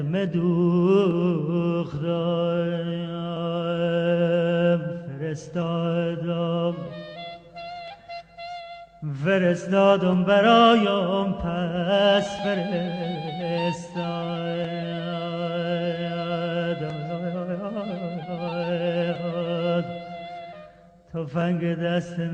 دوخ دارم فرستادم فرستادم برایم پس فرستادم تفنگ دست